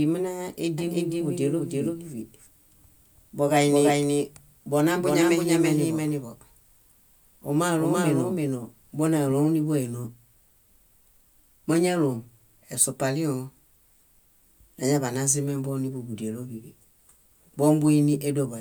mínadiemibuḃudielobiḃi, boġainibonañamehimeniḃo. Ómalomenoo, bónaloniḃoenoo, máñaloom esupalĩoo añaḃanezimemḃo níbuḃudielobiḃi. Bombuini édoḃole